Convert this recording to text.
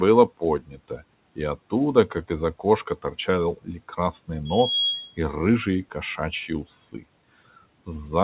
было поднято, и оттуда, как из окошка, торчал ли красный нос и рыжие кошачьи усы.